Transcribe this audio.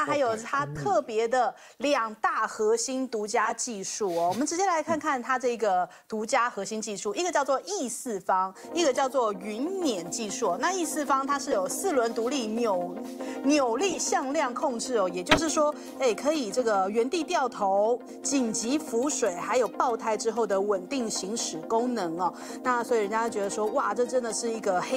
还有它特别的两大核心独家技术哦。我们直接来看看它这个独家核心技术，一个叫做 E 四方，一个叫做云辇技术。那 E 四方它是有四轮独立扭。扭力向量控制哦，也就是说，哎，可以这个原地掉头、紧急浮水，还有爆胎之后的稳定行驶功能哦。那所以人家觉得说，哇，这真的是一个黑